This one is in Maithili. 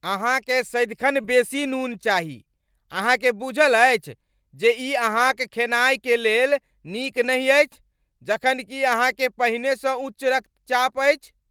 अहाँकेँ सदिखन बेसी नून चाही! अहाँ के बूझल अछि जे ई अहाँक खेनाइ क लेल नीक नहि अछि जखन कि अहाँकेँ पहिनेसँ उच्च रक्तचाप अछि।